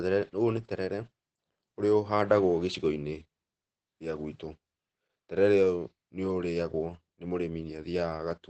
terere, ũyũ nĩ terere ũrĩa ũhandagwo gĩcigo-inĩ gĩa gwitũ, terere ũyũ nĩ ũrĩagwo nĩ mũrĩmi nĩ athiaga agatua